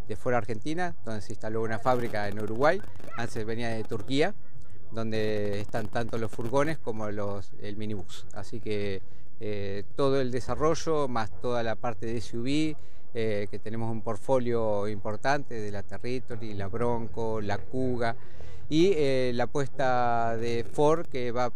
de fuera Argentina, donde se instaló una fábrica en Uruguay, antes venía de Turquía, donde están tanto los furgones como los, el minibus. Así que eh, todo el desarrollo, más toda la parte de SUV, eh, que tenemos un portfolio importante de la Territory, la Bronco, la Cuga, y eh, la apuesta de Ford, que va